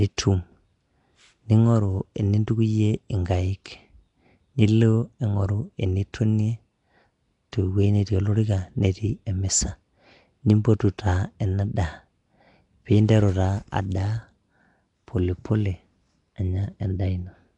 nitum , ningoru enintukuyie inkaik, nilo aing'oru enetonie, te wueji netii olorika netii emisa, nimpotu taa ena daa, paa interu taa adaa, pole pole Anya edaa ino.